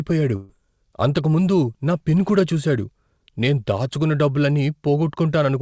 పారిపోయాడు. అంతకు ముందు నా పిన్ కూడా చూశాడు. నేను దాచుకున్న డబ్బులన్నీ పోగొట్టుకుంటాననుకుంటా.